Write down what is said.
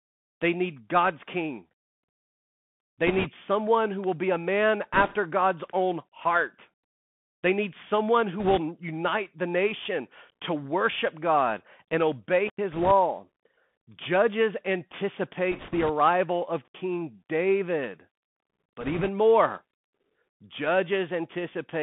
they need God's king. They need someone who will be a man after God's own heart. They need someone who will unite the nation to worship God and obey his law. Judges anticipates the arrival of King David, but even more, Judges anticipates